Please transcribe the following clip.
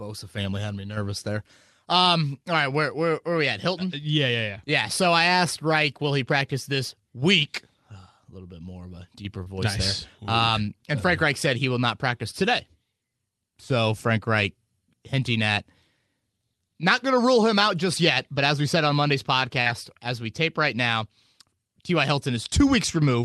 Bosa family had me nervous there. Um, all right, where where, where are we at? Hilton? Uh, yeah, yeah, yeah. Yeah. So I asked Reich, will he practice this week? Uh, a little bit more of a deeper voice nice. there. Um, and Frank Reich said he will not practice today. So Frank Reich hinting at not going to rule him out just yet, but as we said on Monday's podcast, as we tape right now, T.Y. Hilton is two weeks removed